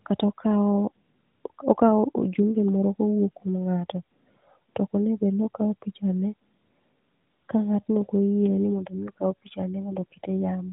kata okao okao ujumbe moro kowuok kwom ng'ato, to okonego bedni okao pichane ka ng'atno okoyie mondo mi okau pichane mondo oket e yamo.